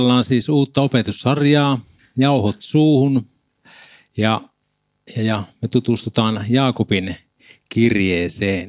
siis uutta opetussarjaa, Jauhot suuhun, ja, ja, ja me tutustutaan Jaakobin kirjeeseen.